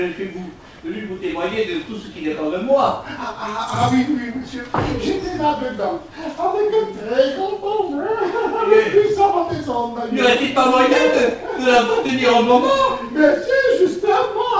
suis vous lui vous témoignez de tout ce qui dépend de moi. Ah ah, ah, ah, oui, oui, monsieur, j'étais là-dedans, avec un très grand pauvre, plus savant des hommes. N'y aurait-il pas moyen de, de l'entretenir au moment Mais c'est justement,